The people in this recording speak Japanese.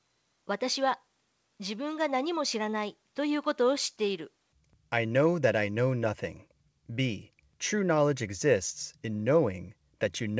私は自分が何も知らないということを知っている。I know that I know nothing. B. True knowledge exists in knowing that you